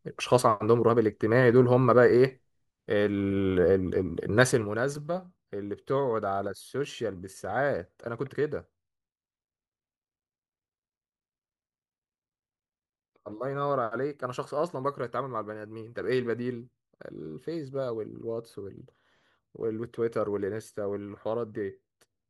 الاشخاص عندهم الرهاب الاجتماعي دول هم بقى ايه ال ال ال الناس المناسبة اللي بتقعد على السوشيال بالساعات انا كنت كده الله ينور عليك انا شخص اصلا بكره التعامل مع البني ادمين طب ايه البديل الفيس بقى والواتس وال... وال... والتويتر والانستا والحوارات دي